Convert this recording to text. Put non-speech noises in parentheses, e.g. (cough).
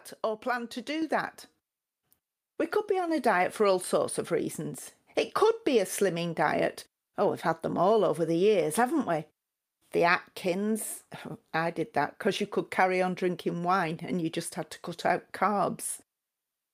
or planned to do that? We could be on a diet for all sorts of reasons. It could be a slimming diet. Oh, we've had them all over the years, haven't we? The Atkins. (laughs) I did that because you could carry on drinking wine and you just had to cut out carbs.